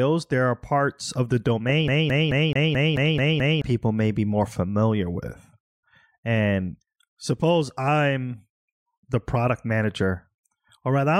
skills, there are parts of the domain people may be more familiar with. And suppose I'm the product manager, or rather, I'm